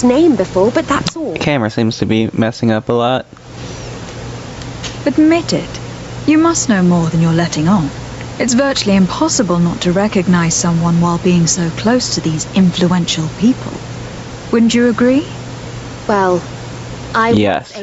name before, but that's all. The camera seems to be messing up a lot. Admit it. You must know more than you're letting on. It's virtually impossible not to recognize someone while being so close to these influential people. Wouldn't you agree? Well, I yes, was